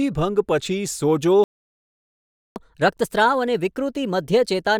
અસ્થિભંગ પછી, સોજો, રક્તસ્રાવ અને વિકૃતિ મધ્ય ચેતાને